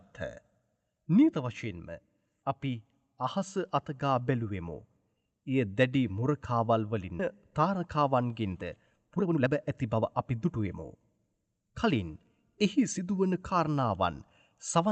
නීත වශයෙන්ම අපි අහස අතගා බැලුවෙමු. එය දැඩි මුරකාවල් වලින්ද තාරකාවන්ගින්ද පුරවනු ලැබ ඇති බව අපි දුටුවෙමු. කලින් එහි සිදුවන කාරණාවන්